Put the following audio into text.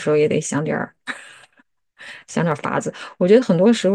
时候也得想点儿想点儿法子。我觉得很多时候